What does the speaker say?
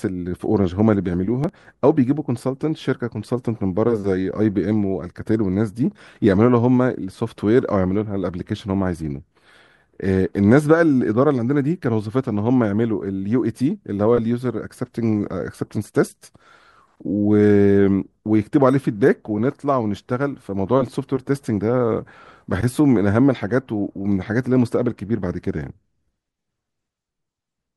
اللي في اورنج هم اللي بيعملوها او بيجيبوا كونسلتنت شركه كونسلتنت من بره زي اي بي ام والكاتيل والناس دي يعملوا لها هم السوفت وير او يعملوا لها الابلكيشن هم عايزينه آه، الناس بقى الاداره اللي عندنا دي كان وظيفتها ان هم يعملوا اليو اي تي اللي هو اليوزر اكسبتنج اكسبتنس تيست و... ويكتبوا عليه فيدباك ونطلع ونشتغل فموضوع السوفت وير تيستنج ده بحسه من اهم الحاجات و... ومن الحاجات اللي لها مستقبل كبير بعد كده يعني